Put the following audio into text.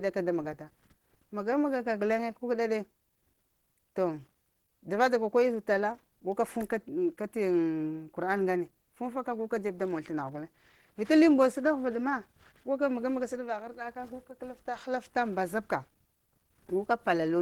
ka da magata maga-maga guleŋ kukəɗa ɗe. To dzava dza ka ko izubu tala, guka timta kati ŋm qur'an ŋgane fufunka guka dzeb da mon slənagh guleŋ. vita la mboz səɗa ghvaɗ ma vita maga-maga səɗagh vagh arɗaka guka həlafta mbazabka guka pala